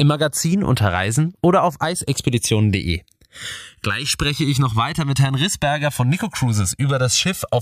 im Magazin unter Reisen oder auf eisexpeditionen.de. Gleich spreche ich noch weiter mit Herrn Rissberger von Nico Cruises über das Schiff, auf